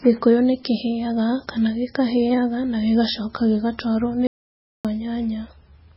Gĩkũyũ nĩ kĩhĩaga kana gĩkahĩaga na gĩgacoka gĩgatwarwo na rwa nyanya.